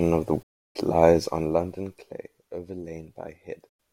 of the lies on London Clay overlain by head.